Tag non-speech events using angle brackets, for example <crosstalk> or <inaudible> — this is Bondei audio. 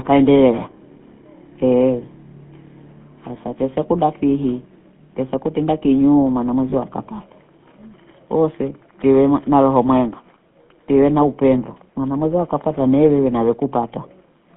akaendelea, <hesitation> hasa tese kudafihi tese kutiba kinyuu mwana mweziwe akapata, wose <hesitation> tiwe na roho mwenge, tiwe na upendo maana mwenzako kapata ne wiwe nawe kupata,